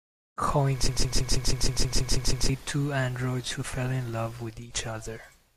Coincidentally, played two androids who fell in love with each other.